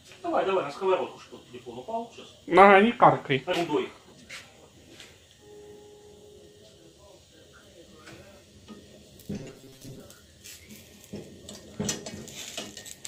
Давай, давай, на сковородку, что телефон упал сейчас. Ага, не каркай. Олег, ерундой.